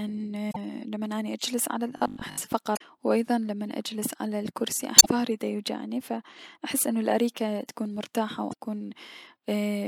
لأن لمن اني اجلس على الأرض احس فقراتي و ايضا لمن اجلس على الكرسي ضهري ديوجعني ف احس انو الأريكة تكون مرتاحة و ايي-